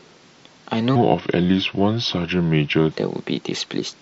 I know of at least one serge major that would be displeased